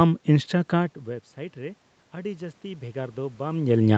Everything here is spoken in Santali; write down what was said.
ᱟᱢ ᱤᱱᱥᱴᱟᱠᱟᱨᱴ ᱳᱭᱮᱵᱽᱥᱟᱭᱤᱴ ᱨᱮ ᱟᱹᱰᱤ ᱡᱟᱹᱥᱛᱤ ᱵᱷᱮᱜᱟᱨ ᱫᱚ ᱵᱟᱢ ᱧᱮᱞᱧᱟᱢᱟ